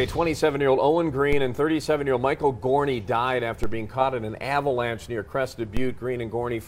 27-year-old Owen Green and 37-year-old Michael Goerne died after being caught in an avalanche near Crested Butte. Green and Goerne